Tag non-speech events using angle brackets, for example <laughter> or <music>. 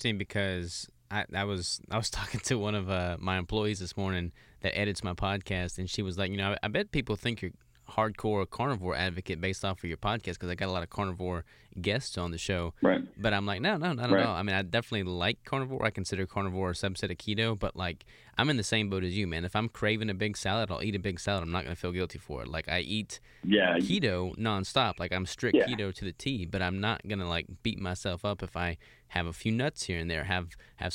because I, I was <laughs> I was talking to one of uh, my employees this morning that edits my podcast, and she was like, you know, I, I bet people think you're hardcore carnivore advocate based off of your podcast because I got a lot of carnivore guests on the show. Right. But I'm like, no, no, no, right. I mean, I definitely like carnivore. I consider carnivore a subset of keto, but like, I'm in the same boat as you, man. If I'm craving a big salad, I'll eat a big salad. I'm not going to feel guilty for it. Like, I eat yeah, keto nonstop. Like, I'm strict yeah. keto to the T, but I'm not going to like beat myself up if I have a few nuts here and there, have have